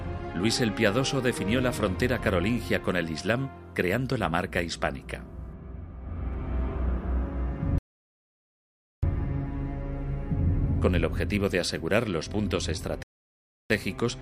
Luis el Piadoso definió la frontera carolingia con el Islam, creando la marca hispánica. Con el objetivo de asegurar los puntos estratégicos,